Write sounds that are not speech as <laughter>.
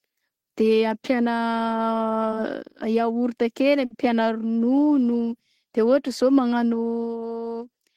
de ampiagna <hesitation> yaourt kely; ampiagna ronono, de ôhatra zao magnano